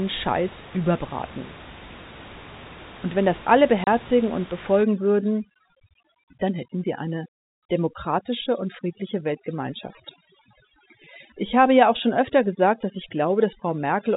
Scheiß überbraten. Und wenn das alle beherzigen und befolgen würden, dann hätten wir eine demokratische und friedliche Weltgemeinschaft. Ich habe ja auch schon öfter gesagt, dass ich glaube, dass Frau Merkel